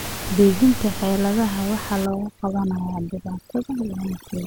Dejinta xeeladaha wax looga qabanayo dhibaatada waa muhiim.